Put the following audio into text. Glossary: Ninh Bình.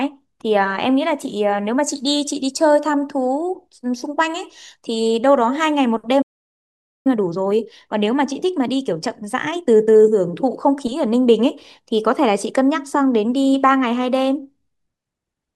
ấy thì à, em nghĩ là chị à, nếu mà chị đi chị đi chơi thăm thú xung quanh ấy thì đâu đó hai ngày một đêm là đủ rồi còn nếu mà chị thích mà đi kiểu chậm rãi từ từ hưởng thụ không khí ở Ninh Bình ấy thì có thể là chị cân nhắc sang đến đi ba ngày hai đêm